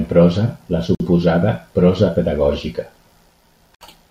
en prosa, la suposada prosa pedagògica.